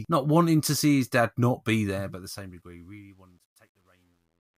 not wanting to see his dad not be there, but the same degree, really wanting to take the reins and,